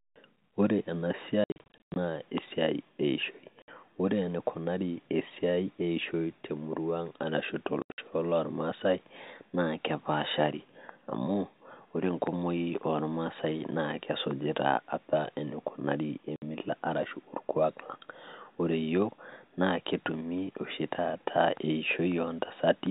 Ore ena siai naa esia eishoi, ore enikunari esia eishoi tolosho lormaasai naa kepaashari amu ore enkumoi ormaasai naa kesujita apa enikunari emila arashu orkuak lang'. Ore iyiok naa ketumi oshi taata eshoi o ntasati